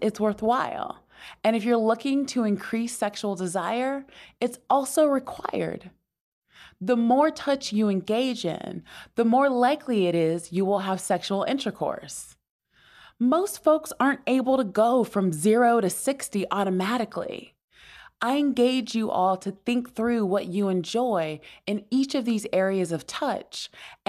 is worthwhile. And if you're looking to increase sexual desire, it's also required. The more touch you engage in, the more likely it is you will have sexual intercourse. Most folks aren't able to go from zero to 60 automatically. I engage you all to think through what you enjoy in each of these areas of touch